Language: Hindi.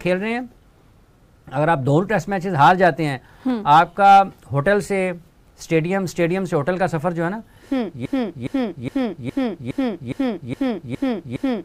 खेल रहे हैं अगर आप दोनों टेस्ट मैचेस हार जाते हैं हम्म। आपका होटल से स्टेडियम स्टेडियम से होटल का सफ़र जो है ना हम्म। hmm.